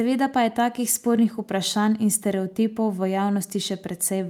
Seveda pa je takih spornih vprašanj in stereotipov v javnosti še precej